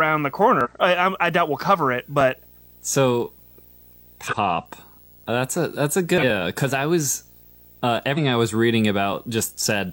around the corner. I, I, I doubt we'll cover it, but so pop. Uh, that's a that's a good idea because I was uh, everything I was reading about just said